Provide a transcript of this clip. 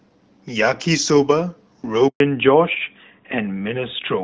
Yaki Soba Rogan Josh and Minestrone